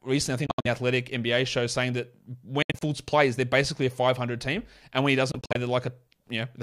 recently, I think on the Athletic NBA show, saying that when Fultz plays, they're basically a 500 team, and when he doesn't play, they're like a you know